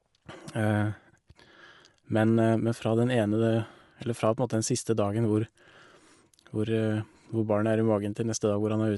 men Men fra den ene eller fra på en måte den siste dagen hvor hvor hvor barnet er i magen, til neste dag hvor han er